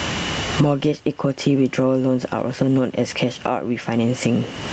mortgage equity withdrawal loans are also known as cash out refinancing